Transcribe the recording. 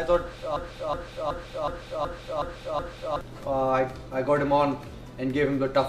thought uh, uh, I, I got him on and gave him the tough